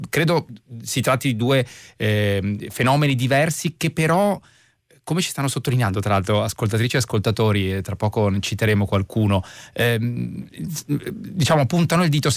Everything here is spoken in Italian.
credo si tratti di due eh, fenomeni diversi che però come ci stanno sottolineando tra l'altro ascoltatrici e ascoltatori, e tra poco ne citeremo qualcuno, ehm, diciamo, puntano il dito